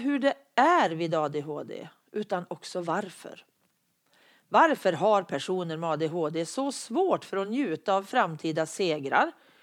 hur det är vid ADHD utan också varför. Varför har personer med ADHD så svårt för att njuta av framtida segrar?